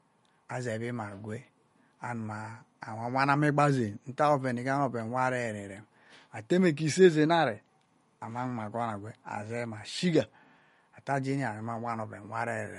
azevi-me agwe anuma wana-me kppa zean ntak oven igha-ke oven we aremi itah me-ke-isezeng ave ammang-me akohona agwha, azii-ma ashiga ate-je anuma wan-oven weah aregerevem,